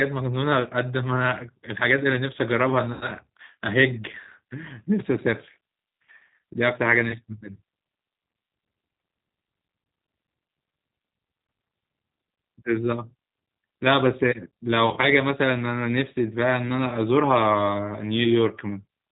مجنونه قد ما انا الحاجات اللي نفسي اجربها ان انا اهج نفسي اسافر دي اكتر حاجه نفسي أعملها. بالظبط لا بس لو حاجه مثلا انا نفسي فيها ان انا ازورها نيويورك مثلا